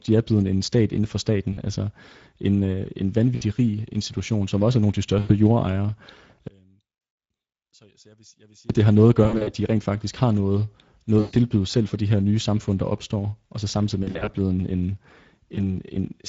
De er blevet en stat inden for staten, altså en, øh, en vanvittig rig institution, som også er nogle af de største jordejere. Øhm, så så jeg, vil, jeg vil sige, at det har noget at gøre med, at de rent faktisk har noget, noget tilbyde selv for de her nye samfund, der opstår, og så samtidig med, at det er blevet en, en, en, en